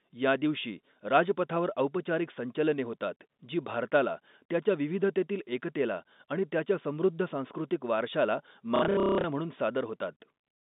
या दिवशी राजपथावर औपचारिक संचलने होतात, जी भारताला, त्याच्या विविधतेतील एकतेला आणि त्याच्या समृद्ध सांस्कृतिक वारशाला मानवंदना म्हणून सादर होतात.